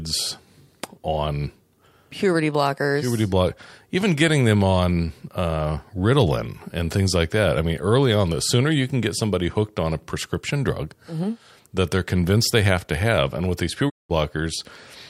kids on – puberty blockers. Puberty block. Even getting them on uh, Ritalin and things like that. I mean, early on, the sooner you can get somebody hooked on a prescription drug mm-hmm. that they're convinced they have to have, and with these puberty blockers,